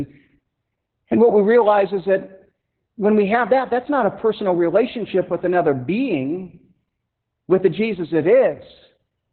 and what we realize is that when we have that, that's not a personal relationship with another being, with the Jesus it is.